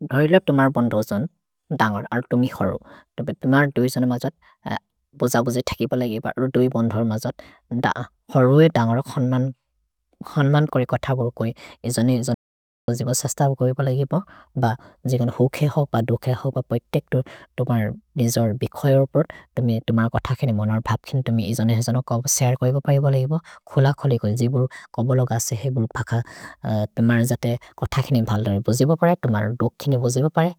धैलेब् तुम्हर् बन्धोसन् धन्गर् अर् तुम्हि हरो। तुम्हर् दुइ सोन मजत् बोज-बोज थकि बलगि एब अर् दुइ बन्धोसन् मजत् हरो ए धन्गर खन्मन् करि कथबुर् कोइ। इजनि इजन बोजिब सस्तबुर् कोइ बलगि एब। भ जिगन् हुखे हौ ब दुखे हौ ब बै तेक्तुर् तुम्हर् निजोर् बिखोइ ओपुर्। तुम्हि तुम्हर् कथकिनि मनर् भप्खिन् तुम्हि इजनि इजन कपो शरे कोइ बलगि एब। तुम्हर् खुल खलिकोन् जिबुर् कबल गसे हेइ बुरु पख। तुम्हर् जते कथकिनि बलगि बोजिब परे। तुम्हर् दुखेनि बोजिब परे।